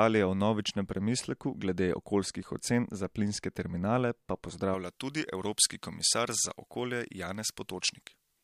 Italije o vnovičnem premisleku glede okoljskih ocen za plinske terminale pa pozdravlja tudi evropski komisar za okolje Janez Potočnik.